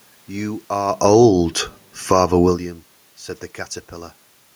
“You are old, Father William,”’ said the Caterpillar.